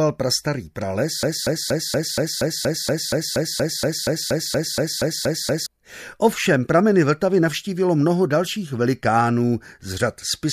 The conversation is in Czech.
prastarý prales, Ovšem prameny Vltavy navštívilo mnoho dalších velikánů z řad